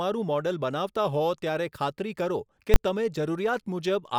તમારું મૉડલ બનાવતા હો, ત્યારે ખાતરી કરો કે તમે જરૂરિયાત મુજબ